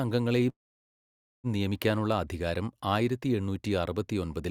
അംഗങ്ങളേയും നിയമിക്കാനുള്ള അധികാരം ആയിരത്തി എണ്ണൂറ്റി അറുപത്തിയൊമ്പതിൽ